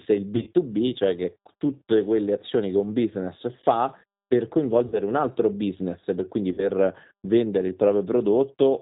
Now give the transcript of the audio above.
il B2B, cioè che tutte quelle azioni che un business fa per coinvolgere un altro business, per, quindi per vendere il proprio prodotto